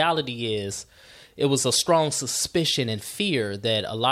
reality is, it was a strong suspicion and fear that a lot